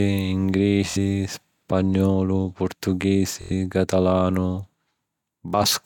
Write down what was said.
ngrisi, spagnolu, purtughisi, catalanu, bascu,